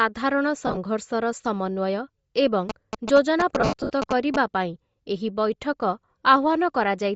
ସାଧାରଣ ସଙ୍ଘର୍ଷର ସମନ୍ୱୟ ଏବଂ ଯୋଜନା ପ୍ରସ୍ତୁତ କରିବା ପାଇଁ ଏହି ବୈଠକ ଆହ୍ୱାନ କରାଯାଇଥିଲା